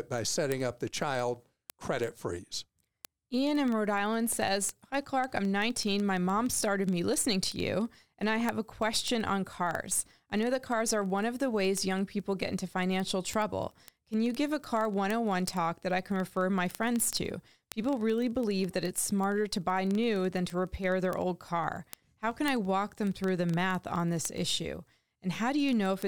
it by setting up the child credit freeze. Ian in Rhode Island says, Hi, Clark. I'm 19. My mom started me listening to you, and I have a question on cars. I know that cars are one of the ways young people get into financial trouble. Can you give a car 101 talk that I can refer my friends to? People really believe that it's smarter to buy new than to repair their old car. How can I walk them through the math on this issue? And how do you know if